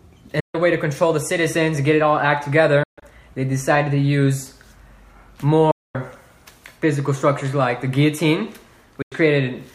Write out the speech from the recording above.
in way to control the citizens and get it all act together, they decided to use more physical structures like the guillotine, which created